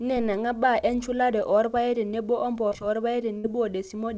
ineneng'a ibaa enchulare oorpaek tenebo impoosho orpaek tenebo desmodium